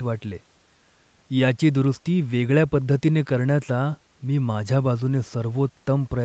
वाटले, याची दुरुस्ती वेगळ्या पद्धतीने करण्याचा मी माझ्या बाजूने सर्वोत्तम